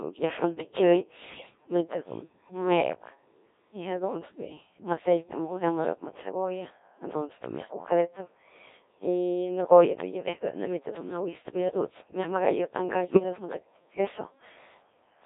dun yajxon të kyëy myt jedun mëbë y jadunt's bi'i maceite kudëmëp mëd cebolla jadunt's dun muyaj kujëdëtëp y nëkoyë dun yëbejkënë manytë jedun nëwi'it'snëp y jadunt's myaj mëkayëp an kakyë mëdë mëd queso,